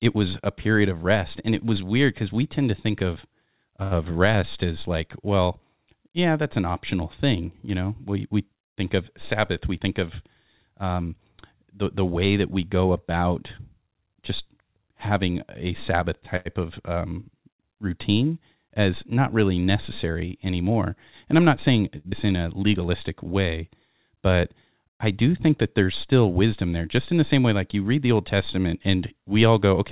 it was a period of rest. And it was weird because we tend to think of, of rest as like, well, yeah, that's an optional thing. You know, we, we think of Sabbath, we think of um, the, the way that we go about just having a Sabbath type of um, routine as not really necessary anymore. And I'm not saying this in a legalistic way, but I do think that there's still wisdom there. Just in the same way, like you read the Old Testament and we all go, okay,